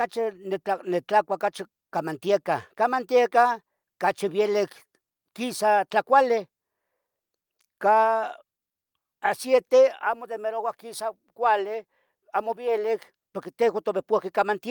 ocachi nitlacua ocachi ica mantieca, ca mantieca ocachi vielic quisa tlacuali, ca aciente amo demeroua quisa cuali, amo vielic porque tehuan movepohqueh ica